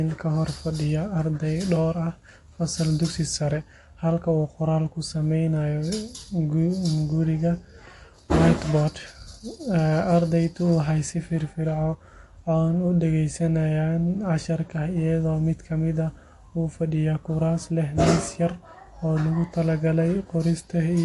ka hor fadhiya arday dhowr ah fasal dugsi sare ah, halka uu qoraal ku sameynayo guddiga whiteboard. Ardaydu waxay si firfircoon u dhegeysanayaan casharka, iyadoo mid ka mid ah uu ku fadhiyaa kuraas leh miis yar oo loogu talagalay qorista